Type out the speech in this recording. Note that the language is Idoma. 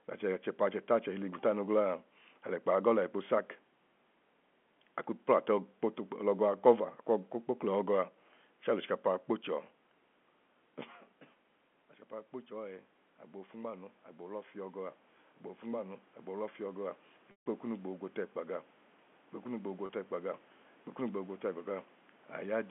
n'achẹpa achẹta achẹhili igwuta anu glaa alẹkpaa gọ lẹa ẹkpu sack l'ọgọa cover kwọ ku kpo kl'ọgọa chẹẹ al'ochikapaa kpo chọọ al'ochikapaakpo chọọ ẹẹ agboo fu nmaanu agboo l'ọfiọgọ aa agboo fu nmaanu agboo lọ fiọgọ a ikpo kunu gboo gwo t'ẹkpa gaa ikpo kunu gboo gwo t'ẹkpa gaa ikpo kunu gboo gwo t'ẹẹkpa gaa a ya